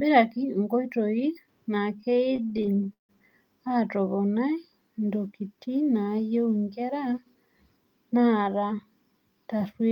Eitobiraki tenkoitoi naa keidimi atoponai intokitin naayeu inkera naara taruesh.